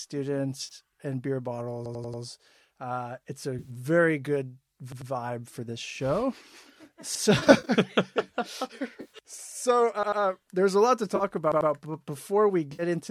students and beer bottles. Uh, it's a very good vibe for this show. So, so uh, there's a lot to talk about, but before we get into